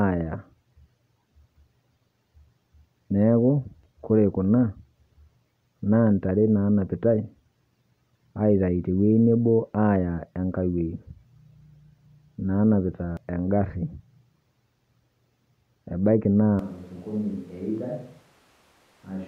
ayaa. Neeku ore kuna naa ntaare naanapitai aitaai te wueji neboo ayaa nkaai wueji, natapitaa enkaari ebakii naa osokoni eiyetaai arashu